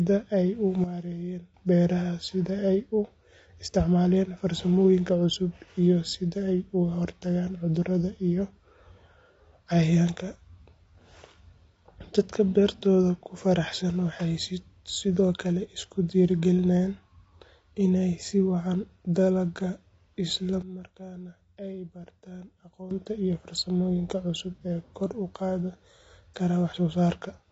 ay u maareeyeen beeraha, sida ay u isticmaalayeen farsamooyin cusub iyo sida ay uga hortageen cudurrada iyo cayayaanka. Dadka beertooda ku faraxsan waxay sidoo kale isku dhiirrigeliyaan inay sii wadaan dadaalka, isla markaana ay bartaan aqoonta iyo farsamooyinka cusub ee kor u qaadi kara wax-soo-saarka.